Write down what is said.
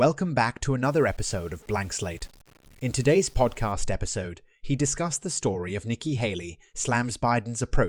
Welcome back to another episode of Blank Slate. In today's podcast episode, he discussed the story of Nikki Haley slams Biden's approach